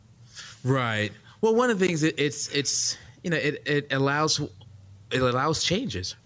Right. Well, one of the things it, it's it's you know it, it allows it allows changes,